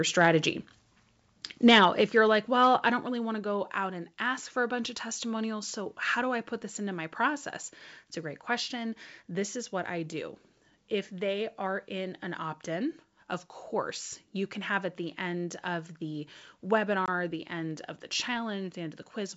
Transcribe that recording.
strategy. Now, if you're like, well, I don't really want to go out and ask for a bunch of testimonials, so how do I put this into my process? It's a great question. This is what I do. If they are in an opt in, of course, you can have at the end of the webinar, the end of the challenge, the end of the quiz,